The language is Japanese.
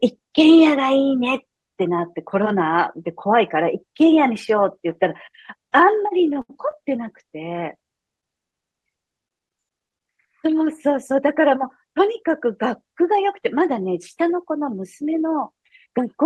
一軒家がいいねってなって、コロナで怖いから一軒家にしようって言ったら、あんまり残ってなくて、そうそうそう、だからもう、とにかく学区が良くて、まだね、下の子の娘の学校